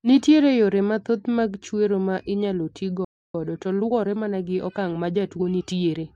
Nitiere yore mathoth mag chwero ma inyalo ti godo to luwore mana gi okang' ma jatuo ni tiere.